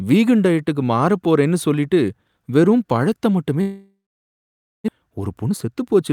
vegan டயட்டுக்கு மாறப் போறேன்னு சொல்லிட்டு வெறும் பழத்த மட்டுமே ஒரு பொண்ணு செத்துப் போச்சுனு